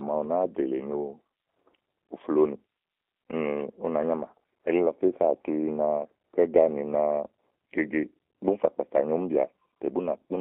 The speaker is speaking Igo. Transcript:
màawu nàáa ɖélé nyo ùflòonì úni ú nàá nyamà elílɔké kàɖi à tu ina gága ní inagege búni fò kpàtà nyo míìbìà tè bú